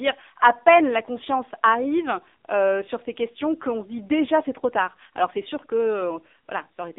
dire à peine la conscience arrive euh, sur ces questions qu'on se dit déjà c'est trop tard. Alors c'est sûr que euh, voilà, ça aurait été